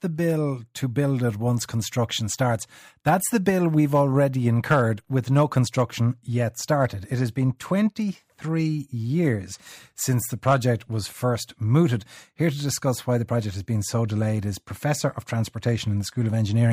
the bill to build it once construction starts. That's the bill we've already incurred with no construction yet started. It has been 23 years since the project was first mooted. Here to discuss why the project has been so delayed is Professor of Transportation in the School of Engineering